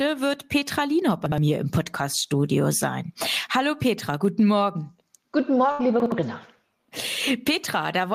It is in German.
wird Petra Lino bei mir im Podcaststudio sein. Hallo Petra, guten Morgen. Guten Morgen, liebe Corinna. Petra, da